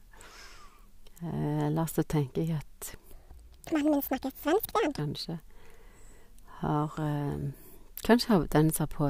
Ellers så tenker jeg at mannen min snakker svensk til han, kanskje har kanskje hav den som har